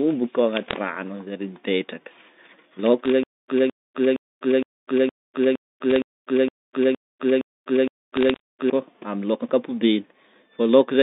ko agnaty rano akagny zareo mipetraka laoko zany fô amin'ny laoka an-kapobeny, fa laoko